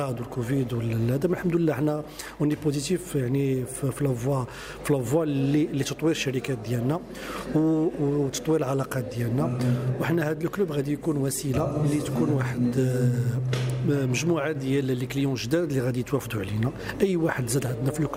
والكوفيد وهذا الحمد لله حنا اوني بوزيتيف يعني في لافوا في لافوا اللي تطوير الشركات ديالنا وتطوير العلاقات ديالنا وحنا هذا الكلوب غادي يكون وسيله اللي تكون واحد آه، مجموعه ديال لي كليون جداد اللي غادي يتوافدوا علينا اي واحد زاد عندنا في